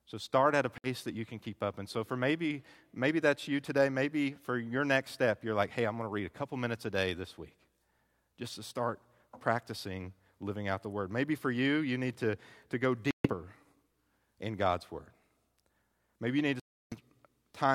So start at a pace that you can keep up. And so for maybe maybe that's you today, maybe for your next step you're like, "Hey, I'm going to read a couple minutes a day this week." Just to start practicing living out the word. Maybe for you, you need to to go deeper in God's word. Maybe you need time